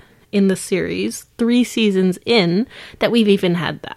in the series, three seasons in, that we've even had